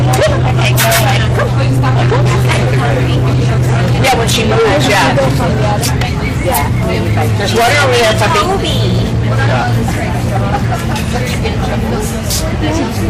okay, go away. Yeah, when she moves, yeah. Yeah. There's water over there, puppy.